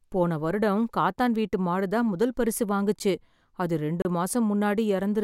போன வருடம் காத்தான் வீட்டு மாடு தான் முதல்பரிசு வாங்குச்சு. அது ரெண்டு மாசம் முன்னாடி எறந்திருச்சு.